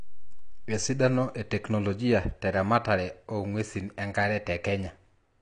esidano e teknologia te ramatare oong'uesin enkare te Kenya